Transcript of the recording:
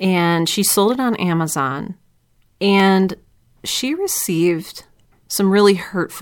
And she sold it on Amazon. And she received some really hurtful